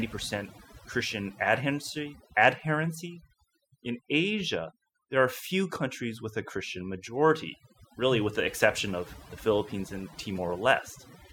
percent Christian adherency, adherency, in Asia, there are few countries with a Christian majority, really, hmm. with the exception of the Philippines and Timor Leste.